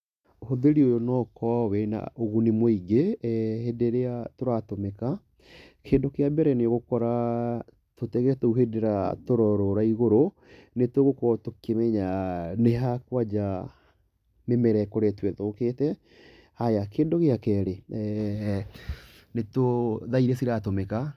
Ũhũthĩri ũyũ no ũkorwo wĩna ũguni mũingĩ hĩndĩ ĩrĩa tũratũmĩka, kĩndũ kĩa mbere nĩ ũgũkora tũtege tũu hĩndĩ ĩrĩa tũrorũra igũrũ, nĩ tũgũkorwo tũkĩmenya nĩ ha kwanja mĩmera ĩkoretwo ĩthũkĩte. Haya, kĩndũ gĩa kerĩ thaa iria ciratũmĩka,